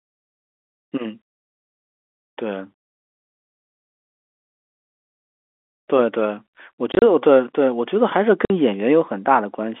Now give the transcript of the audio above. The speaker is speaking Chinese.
嗯，对。对对，我觉得我对对，我觉得还是跟演员有很大的关